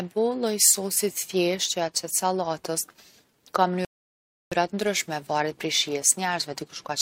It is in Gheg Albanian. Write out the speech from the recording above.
bo lloj sosi t’thjeshtë që ja qet sallatës ka mnyra t’ndryshme, varet prej shijes t’njerzve, dikush ka